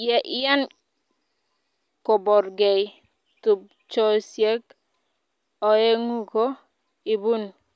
ye iyai kobargei tupchosiek oeng'u ko ibun